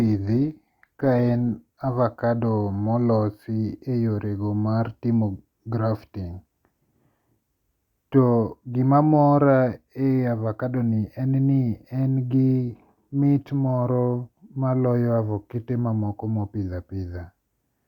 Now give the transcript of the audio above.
mopithi, ka en avakado molosi e yorego mar timo grafting, to gimamora e avakadoni en ni en gi mit moro maloyo avokete mamoko mopith apitha,